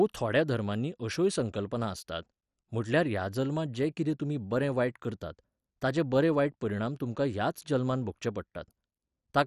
थोड्या धर्मांनी अश्योय संकल्पना आसतात, म्हडल्यार ह्या जल्मांत जें कितें तुमी बरें वायट करतात, ताचे बरे वायट परिणाम तुमकां ह्याच जल्मांत भोगचे पडटात. ताका